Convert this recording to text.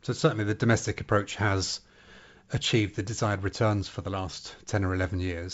So, certainly, the domestic approach has achieved the desired returns for the last 10 or 11 years.